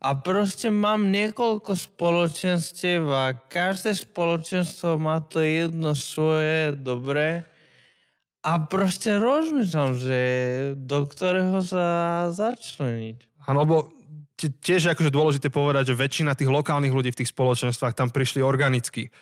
a proste mám niekoľko spoločenstiev a každé spoločenstvo má to jedno svoje, dobré. A proste rozmýšľam, že do ktorého sa začleniť. Áno, lebo tiež je akože dôležité povedať, že väčšina tých lokálnych ľudí v tých spoločenstvách tam prišli organicky.